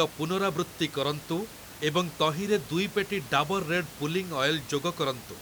ପୁନରାବୃତ୍ତି କରନ୍ତୁ ଏବଂ ତହିଁରେ ଦୁଇ ପେଟି ଡାବର୍‌ ରେଡ଼୍ ପୁଲିଂ ଅଏଲ୍‌ ଯୋଗ କରନ୍ତୁ।